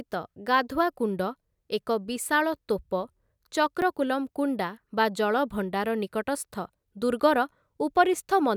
ଗାଧୁଆ କୁଣ୍ଡ, ଏକ ବିଶାଳ ତୋପ, ଚକ୍ରକୁଲମ୍-କୁଣ୍ଡା ବା ଜଳଭଣ୍ଡାର ନିକଟସ୍ଥ ଦୁର୍ଗର ଉପରିସ୍ଥ